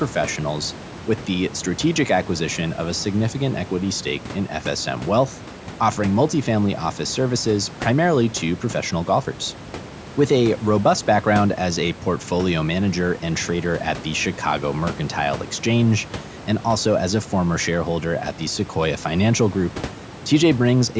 professionals with the strategic acquisition of a significant equity stake in FSM Wealth, offering multifamily office services primarily to professional golfers. With a robust background as a portfolio manager and trader at the Chicago Mercantile Exchange, and also as a former shareholder at the Sequoia Financial Group, TJ brings